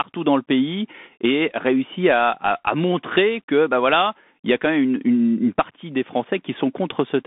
partout dans le pays et réussi à, montrer que, ben bah voilà, il y a quand même une, partie des Français qui sont contre ce